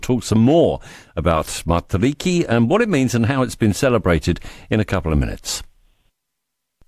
talk some more about Matariki and what it means and how it's been celebrated in a couple of minutes.